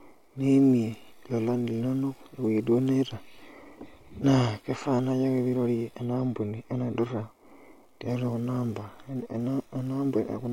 keimie lolan linonok ewoi duo niyaita na kifaa naiake piirorie enaampuni enaidura tiatua